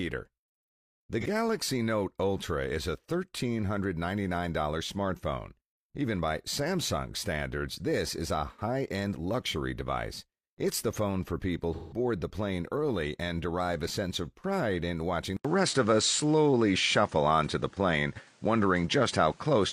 Heater. The Galaxy Note Ultra is a $1,399 smartphone. Even by Samsung standards, this is a high end luxury device. It's the phone for people board the plane early and derive a sense of pride in watching the rest of us slowly shuffle onto the plane, wondering just how close